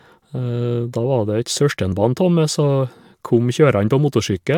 Da var det et søskenbarn tå meg som kom kjørende på motorsykkel.